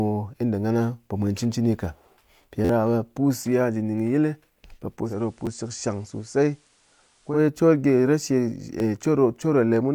inda ghán po mwen cɨn cɨni ka, mpiɗaɗaka be pus ye ghá ji ndɨn yil ɓe pus ɗa ɗo pus shikshang sosei, ko ye chor gyi rashi chor ɗo chor ɗo le mun